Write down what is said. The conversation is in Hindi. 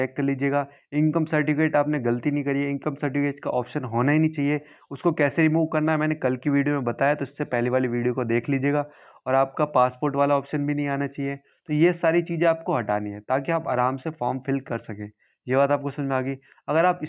कर लीजिएगा इनकम सर्टिफिकेट आपने गलती नहीं करी है इनकम सर्टिफिकेट का ऑप्शन होना ही नहीं चाहिए उसको कैसे रिमूव करना है मैंने कल की वीडियो में बताया तो इससे पहले वाली वीडियो को देख लीजिएगा और आपका पासपोर्ट वाला ऑप्शन भी नहीं आना चाहिए तो ये सारी चीज़ें आपको हटानी है ताकि आप आराम से फॉर्म फिल कर सकें ये बात आपको समझ में आ गई अगर आप